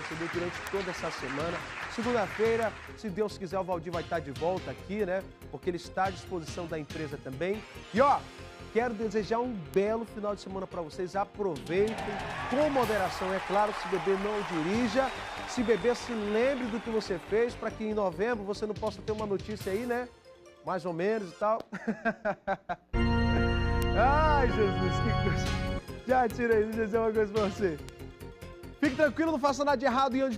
recebeu durante toda essa semana. Segunda-feira, se Deus quiser, o Valdir vai estar de volta aqui, né? Porque ele está à disposição da empresa também. E ó, Quero desejar um belo final de semana para vocês. Aproveitem com moderação, é claro, se beber não dirija. Se beber, se lembre do que você fez para que em novembro você não possa ter uma notícia aí, né? Mais ou menos e tal. Ai, Jesus, que coisa. Já tirei, deixa eu dizer uma coisa pra você. Fique tranquilo, não faça nada de errado e ande